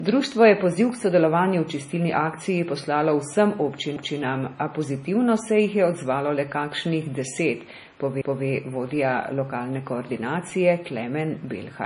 Društvo je poziv k sodelovanju v čistilni akciji poslalo vsem občinam, a pozitivno se jih je odzvalo le kakšnih deset, pove vodja lokalne koordinacije Klemen Belhar.